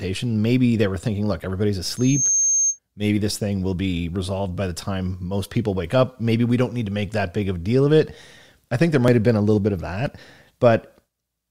interpretation. Maybe they were thinking, look, everybody's asleep. Maybe this thing will be resolved by the time most people wake up. Maybe we don't need to make that big of a deal of it. I think there might have been a little bit of that. But